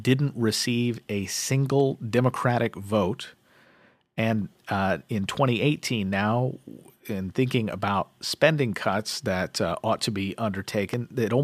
didn't receive a single Democratic vote. And uh, in 2018, now, in thinking about spending cuts that uh, ought to be undertaken, it